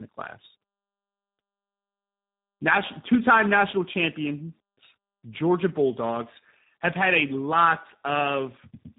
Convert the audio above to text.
the class. National, two-time national champions, Georgia Bulldogs have had a lot of